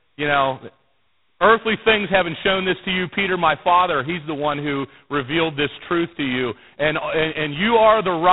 You know, earthly things haven't shown this to you. Peter, my father, he's the one who revealed this truth to you. And, and, and you are the